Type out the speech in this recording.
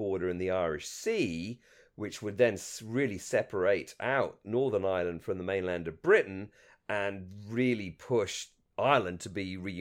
border in the Irish Sea, which would then really separate out Northern Ireland from the mainland of Britain and really push Ireland to be